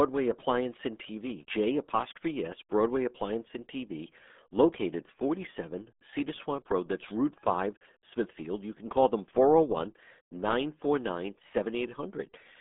Broadway Appliance and TV. J apostrophe S Broadway Appliance and TV, located 47 Cedar Swamp Road. That's Route 5, Smithfield. You can call them 401 949 7800.